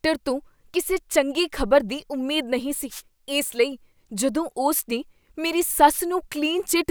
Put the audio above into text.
ਤੋਂ ਕਿਸੇ ਚੰਗੀ ਖ਼ਬਰ ਦੀ ਉਮੀਦ ਨਹੀਂ ਸੀ, ਇਸ ਲਈ ਜਦੋਂ ਉਸਨੇ ਮੇਰੀ ਸੱਸ ਨੂੰ ਕਲੀਨ ਚਿੱਟ